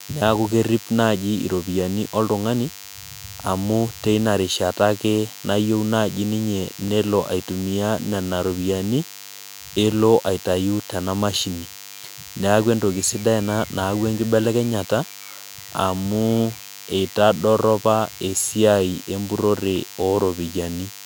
neaku kerip naaji iropiani oltung'ani, amu teina rishata naaji nayieu ake ninye nelo aitumiya nena ropiani, nelo aitayu tena mashini, neaku entoki sidai ena naayauwa enkibelekenyata, amu keitodoropa esiai empurore oo iropiani.